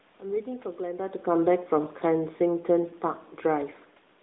I'm waiting for Glenda to come back from Kensington Park Drive